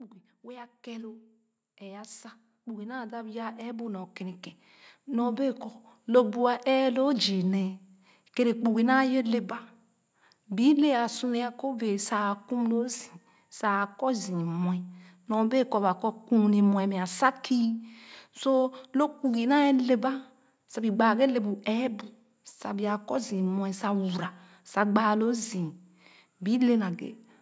kpugi bee a ke loo ee a saan kpugi naa dap yaa eebu bu nyɔ-kene kèn nyɔ-bee kɔ lo bu ɛɛ loo zii nee kere kpugi naa yɛ le ba bii le a sune akobɛɛ sa kum loo zii sa āā kɔ zii mue nyɔ bee kɔ ba kɔ kuuni mue ne a sa kii so lo kpugi naa le ba sa bi gba ghe le bu ɛɛbu sa bi āā kɔ zii mue sa wura sa gbaalo zii bi le naghe